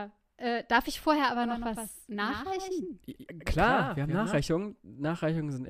äh, darf ich vorher aber noch was nachreichen? Ja, klar, wir haben Nachreichungen. Nachreichungen sind